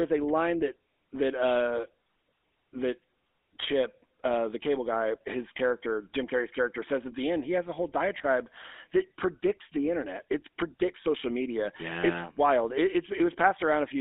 is a line that that uh that Chip uh, the cable guy, his character, Jim Carrey's character, says at the end, he has a whole diatribe that predicts the internet. It predicts social media. Yeah. It's wild. It, it's, it was passed around a few